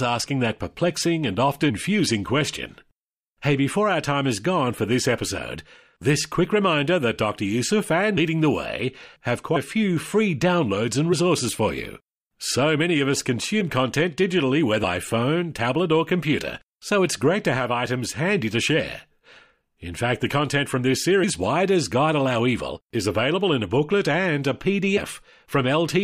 asking that perplexing and often confusing question. Hey, before our time is gone for this episode, this quick reminder that Dr. Youssef and Leading the Way have quite a few free downloads and resources for you. So many of us consume content digitally, whether by phone, tablet, or computer, so it's great to have items handy to share. In fact, the content from this series, Why Does God Allow Evil, is available in a booklet and a PDF from